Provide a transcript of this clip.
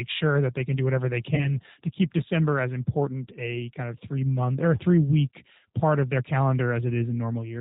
make sure that they can do whatever they can to keep December as important a kind of three month or three week part of their calendar as it is in normal